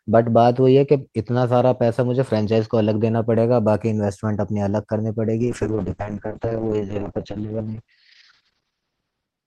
but बात वही है कि इतना सारा पैसा मुझे फ्रेंचाइज को अलग देना पड़ेगा बाकी इन्वेस्टमेंट अपनी अलग करनी पड़ेगी फिर वो डिपेंड करता है वो इस जगह पे चलेगा नहीं